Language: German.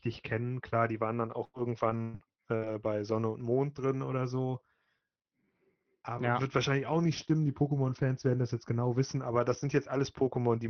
kennen. Klar, die waren dann auch irgendwann äh, bei Sonne und Mond drin oder so. Aber ja. wird wahrscheinlich auch nicht stimmen. Die Pokémon-Fans werden das jetzt genau wissen. Aber das sind jetzt alles Pokémon, die